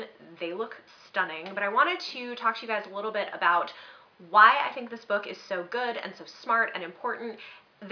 They look stunning, but I wanted to talk to you guys a little bit about why I think this book is so good and so smart and important